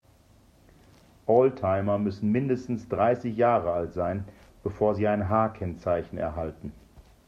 Oldtimer müssen mindestens dreißig Jahre alt sein, bevor sie ein H-Kennzeichen erhalten.